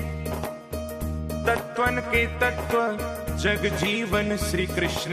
तत्वन के तत्व जग जीवन श्री कृष्ण